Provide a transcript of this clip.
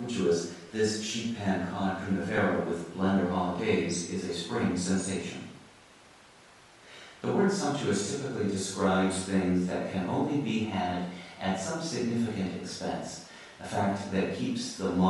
sumptuous, this sheet pan cod primavera with blender hollandaise is a spring sensation. The word sumptuous typically describes things that can only be had at some significant expense, a fact that keeps the modern